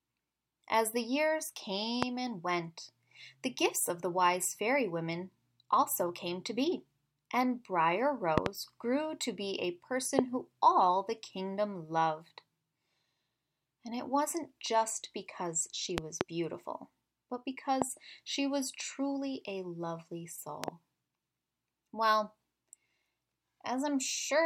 As the years came and went, the gifts of the wise fairy women also came to be, and Briar Rose grew to be a person who all the kingdom loved. And it wasn't just because she was beautiful, but because she was truly a lovely soul. Well, as I'm sure